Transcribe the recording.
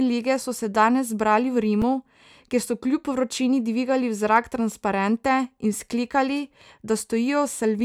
Lige so se danes zbrali v Rimu, kjer so kljub vročini dvigali v zrak transparente in vzklikali, da stojijo